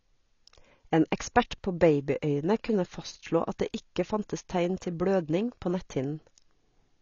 En ekspert på babyøyne kunne fastslå at det ikke fantes tegn til blødning på netthinnen.